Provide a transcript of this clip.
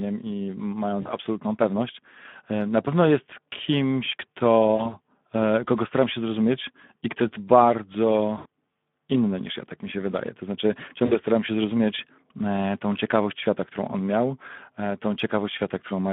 i mając absolutną pewność. Y, na pewno jest kimś, kto, kogo staram się zrozumieć i kto jest bardzo inny niż ja, tak mi się wydaje. To znaczy, ciągle staram się zrozumieć e, tą ciekawość świata, którą on miał, e, tą ciekawość świata, którą mają